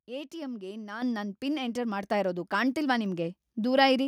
ಎ.ಟಿ.ಎಂ.ಗೆ ನಾನ್ ನನ್ PIN enter ಮಾಡ್ತಾ ಇರೋದು ಕಾಣ್ತಿಲ್ವಾ ನಿಮ್ಗೆ?! ದೂರ ಇರಿ.